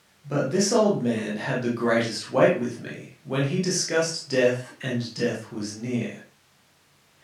But this old man had the greatest weight with me when he discussed death and death was near.